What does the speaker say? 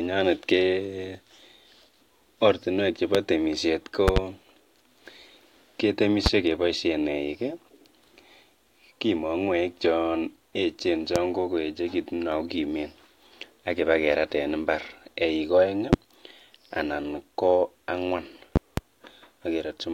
oratinwek alak chebo temisiet chetam keboisien en